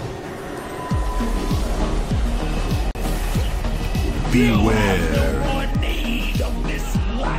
beware.